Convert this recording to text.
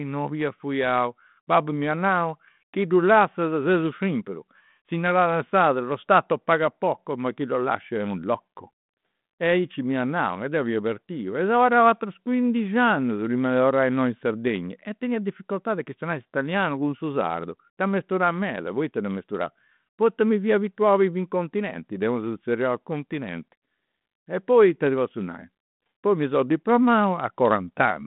non 'oliat fuiau, babbu m'iat nau, chi ddu lassas seis u' scimpru, si narat in sardu, lo stato paga poco ma chi lo lascia è un alloco, e aici m'iat nau e deu seu partiu e seu aterus cuindixi annus prima de torrai innoi in Sardegna e tenia difficoltadi a chistionai s'italianu cun su sardu, dd'amesturà meda, poita dd'amesturau, poita mi fia abituau a bivi in continenti, deu ddu zerriaus continenti. E poi ita ti potzu nau, poi mi seu diplomau a corant'annus